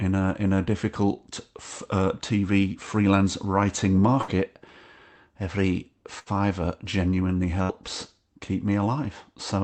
in a in a difficult uh, TV freelance writing market, every fiver genuinely helps keep me alive. So